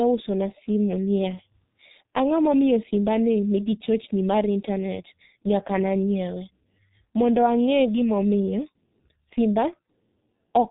ousa na simo ni ya, ango ma omiyo simba ni ni gi chochni mar intanet nyaka ne angyiewe? Mondo ang'e gi ma omiyo simba ok